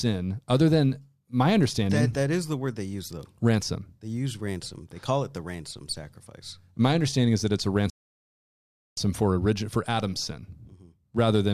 sin, other than my understanding that, that is the word they use though ransom they use ransom they call it the ransom sacrifice my understanding is that it's a ransom for origin for adam's sin mm-hmm. rather than